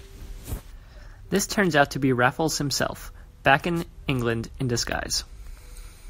This turns out to be Raffles himself, back in England in disguise.